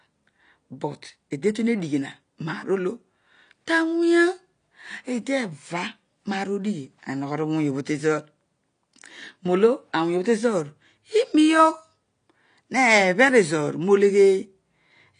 bu eedi tetuehn edighi eedi eva roaar olo dighi arogho mawohy obho tezoor reolo aroony obho tezoor imighii yogh hebheu ezoor no hegheefh